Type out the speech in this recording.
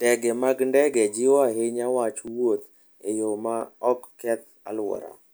Ndege mag ndege jiwo ahinya wach wuoth e yo ma ok keth alwora.